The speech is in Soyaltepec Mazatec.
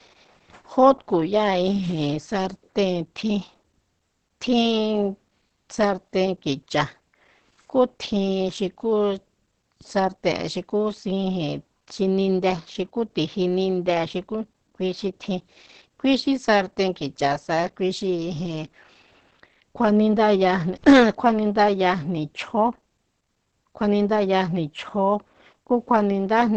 jó tkuya ijin sarten tjin tjin sarten kicha kú tjin xukú sarten xukú xi ijin xi ninde xukú tiji ninde xukú kui xi tjin kui xi sarten kicha sa kui xi ijin kjuanindayajni kjuanindayajni chjóo kjuanindayajni chjóo kú kjuanindájni